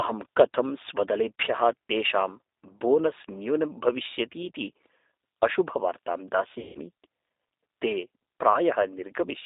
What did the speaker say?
अहं कथं स्वदलेभ्यः तेषां बोनस् न्यूनं भविष्यतीति अशुभवार्तां दास्यामि? ते प्रायः निर्गमिष्यन्ति।